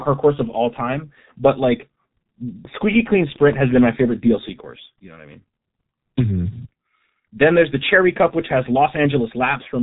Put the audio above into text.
Kart course of all time. But like, Squeaky Clean Sprint has been my favorite DLC course. You know what I mean? Mm-hmm. Then there's the Cherry Cup, which has Los Angeles Laps from